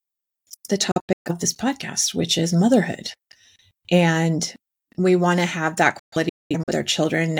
the topic of this podcast, which is motherhood. And we want to have that quality time with our children